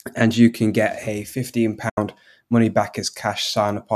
and you can get a £15 money back as cash sign up